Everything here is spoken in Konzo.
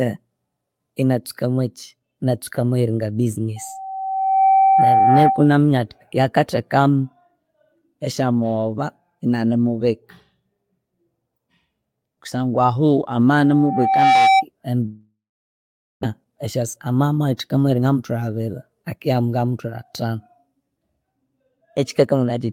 inatsuka mwekyi, inatsuka mweyiringa business, neryu niku anaminya athi akiakathekamu esyamaghoba inanimubika. Kusangwa hu ama inanimubika ndeke embere esyase amabya imwatheka mwamuthwalu abiri akiha mwa muthwalu athanu ekyikakanganaya kyithi